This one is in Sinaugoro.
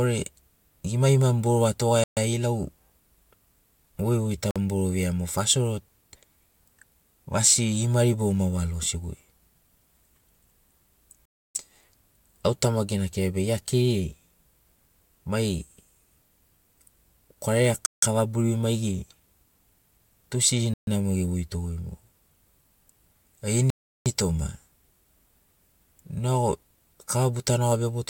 fore imaima mo boro wa togaia ilau voivoi ta mo boro veia fasoro vasiri imari boma walosiri au tamagu gena kira gia keiri ai mai kwarera kavaburi maigeri tu sirini na mo evoirito a ini toma noeago kavabu ta nogabia botoni